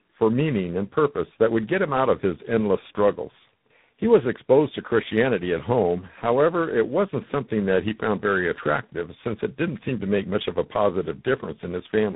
for meaning and purpose that would get him out of his endless struggles. He was exposed to Christianity at home, however, it wasn't something that he found very attractive since it didn't seem to make much of a positive difference in his family.